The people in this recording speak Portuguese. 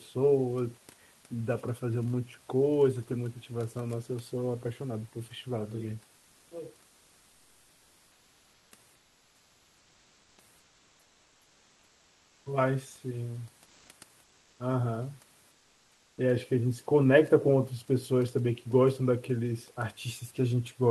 pessoas, e dá para fazer um monte de coisa, ter muita ativação. Nossa, eu sou apaixonado por festival também. Lá em cima. Aham. E acho que a gente se conecta com outras pessoas também que gostam daqueles artistas que a gente